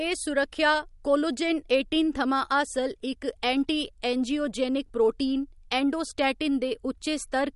एह्‌‌ सुरक्खेआ collagen eighteen थमां हासल इक एंटी एंजियोजेनिक प्रोटीन, एंडोस्टैटिन दे उच्चे स्तर